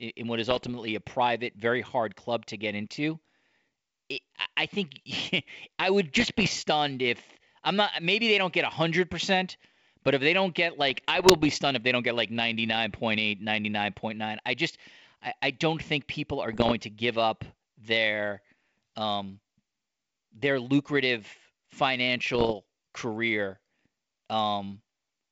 in what is ultimately a private, very hard club to get into, it, I think I would just be stunned if I'm not. Maybe they don't get hundred percent, but if they don't get like, I will be stunned if they don't get like 99.8, 99.9. I just, I, I don't think people are going to give up their, um, their lucrative financial career, um,